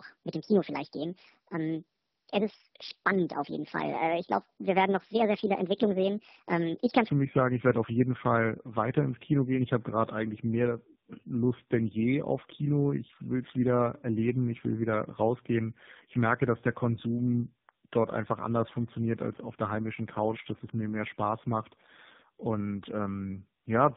auch mit dem Kino vielleicht gehen. Ähm, es ist spannend auf jeden Fall. Äh, ich glaube, wir werden noch sehr, sehr viele Entwicklungen sehen. Ähm, ich kann für mich sagen, ich werde auf jeden Fall weiter ins Kino gehen. Ich habe gerade eigentlich mehr Lust denn je auf Kino. Ich will es wieder erleben, ich will wieder rausgehen. Ich merke, dass der Konsum dort einfach anders funktioniert als auf der heimischen Couch, dass es mir mehr Spaß macht. Und ähm, ja,